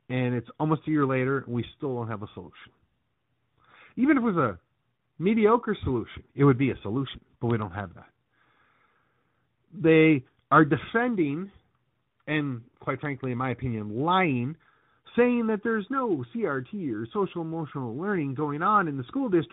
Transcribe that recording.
and it's almost a year later, and we still don't have a solution. Even if it was a mediocre solution, it would be a solution, but we don't have that. They are defending, and quite frankly, in my opinion, lying, saying that there's no CRT or social emotional learning going on in the school district,